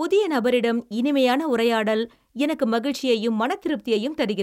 புதிய நபரிடம் இனிமையான உரையாடல் எனக்கு மகிழ்ச்சியையும், மனதிருப்தியையும்